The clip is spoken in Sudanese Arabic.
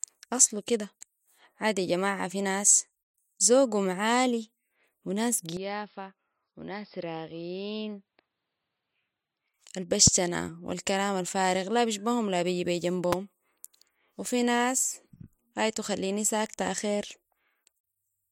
اصلو كده عاد ياجماعه في ناس زوقهم عالي وناس قيافة وناس راقين البشتنة والكلام الفارغ لا بيشبهم لا بيجي بيجنبهم وفي ناس غايتو خليني ساكتة أخير